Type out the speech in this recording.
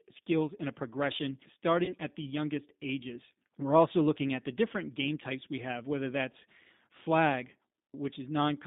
skills in a progression starting at the youngest ages. We're also looking at the different game types we have, whether that's flag, which is non